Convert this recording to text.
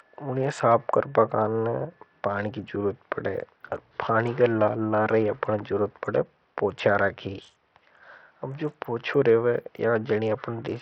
उन्हें साप कर बा कान ने पानी की जरूरत पड़े। पानी के लाल लारे अपने जरूरत पड़े पोचारा की। अब जो पोचो रेवेै या जणि अपने देशी